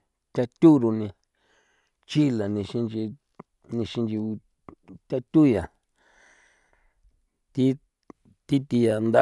chathuro ni chi la nixin nixin nchion thuya thi thi thianda